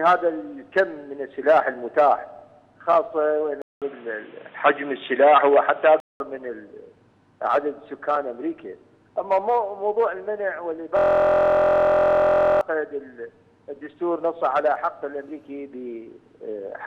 بهذا الكم من السلاح المتاح خاصه وان هذا الحجم السلاح هو حتى اكبر من عدد سكان امريكا اما موضوع المنع والاباحه معقد الدستور نص على حق الامريكي بحمل